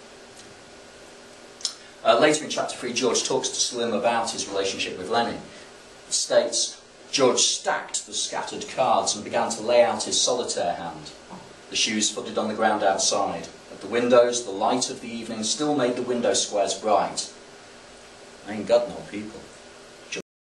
Uh, later in chapter 3, George talks to Slim about his relationship with Lennie. He states, George stacked the scattered cards and began to lay out his solitaire hand. The shoes footed on the ground outside. At the windows, the light of the evening still made the window squares bright. I ain't got no people, George